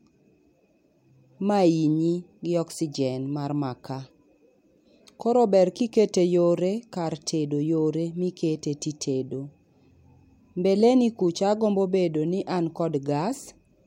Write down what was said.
ma hinyi gi oxygen mar makaa koro ber ka i kete yore kar tedo yore ma i kete to i tedo mbele ni kucha a gombo bedo ni an kod gas